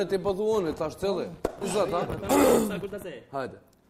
ti për dhëtë, të ashtë të dhe. majzët ha? Të